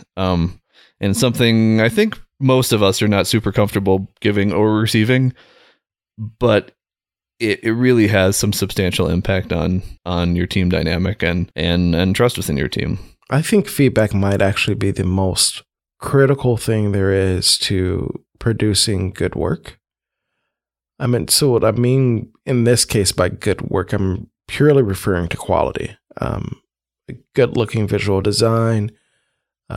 Um, and something I think most of us are not super comfortable giving or receiving, but it, it really has some substantial impact on on your team dynamic and and and trust within your team. I think feedback might actually be the most critical thing there is to producing good work. I mean, so what I mean in this case by good work, I'm purely referring to quality. Um, good looking visual design,